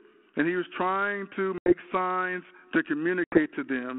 and he was trying to make signs to communicate to them